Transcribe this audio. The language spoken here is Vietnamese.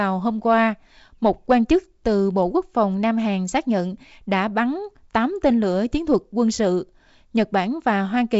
vào hôm qua. Một quan chức từ Bộ Quốc phòng Nam Hàn xác nhận đã bắn 8 tên lửa chiến thuật quân sự. Nhật Bản và Hoa